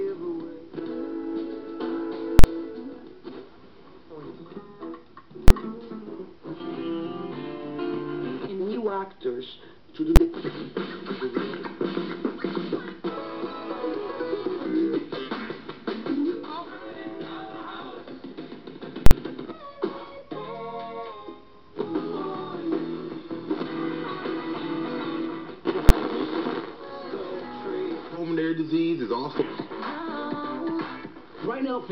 to do the... pulmonary disease is also... Right now,